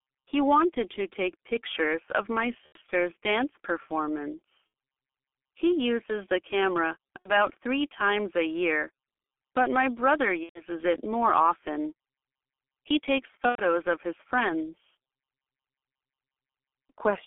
He wanted to take pictures of my sister's dance performance. He uses the camera about three times a year, but my brother uses it more often. He takes photos of his friends.